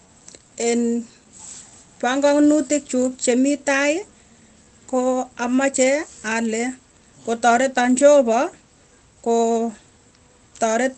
en panganutik chuuk chemitei tai, koo meche ale kotaretan jehova kotaretanii